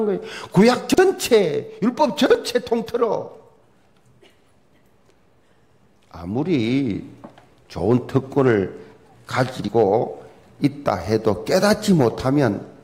거예요. 구약 전체, 율법 전체 통틀어 아무리 좋은 특권을 가지고 있다 해도 깨닫지 못하면